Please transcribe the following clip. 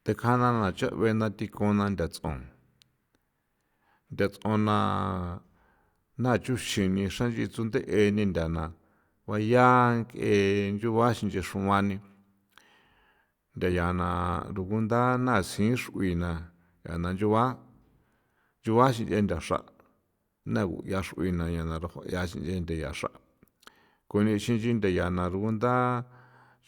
Thekjana na cha' bena thikona ndats'un ndats'una na chuxini xanch'i tsunthe eni ntha na guaya bang'e nchugua xruan ni ntha ya na rugunda nasin xrui na jana nchuba nchuba xi jee nthaxra nthagu ya xrui jee na ntha xi renthe jea xra kunixi nchin ntha ya na rugunda